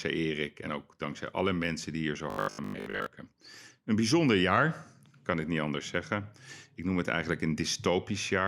Erik en ook dankzij alle mensen die hier zo hard aan meewerken. Een bijzonder jaar, kan ik niet anders zeggen. Ik noem het eigenlijk een dystopisch jaar,